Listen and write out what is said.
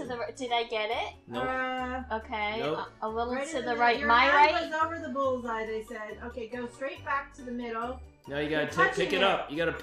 to the Did I get it? No. Nope. Uh, okay. Nope. A, a, little right to the, the right. Your My right? was over the bullseye, they said. Okay, go straight back to the middle. Now you gotta pick it, it, up. You gotta